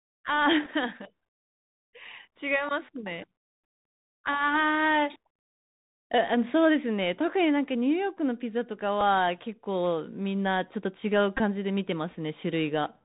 あー 違いますね。あーあ、ああの、そうですね。特になんかニューヨークのピザとかは結構みんなちょっと違う感じで見てますね、種類が。